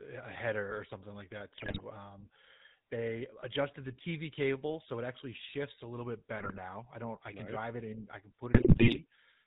header or something like that too. Um, they adjusted the TV cable so it actually shifts a little bit better now. I don't. I can nice. drive it in. I can put it in D,